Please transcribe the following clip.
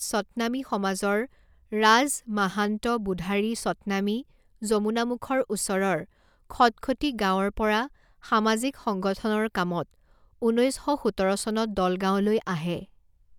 সৎনামী সমাজৰ ৰাজ মাহান্ত বুধাৰী সৎনামী যমুনামুখৰ ওচৰৰ খটখটি গাঁৱৰ পৰা সামাজিক সংগঠনৰ কামত ঊনৈছ শ সোতৰ চনত দলগাঁৱলৈ আহে।